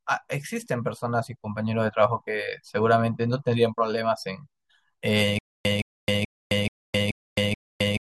existen personas y compañeros de trabajo que seguramente no tendrían problemas en eh,